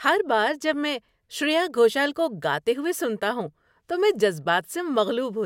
‏ہر بار جب میں شریا گھوشل کو گاتے ہوئے سنتا ہوں تو میں جذبات سے مغلوب ہو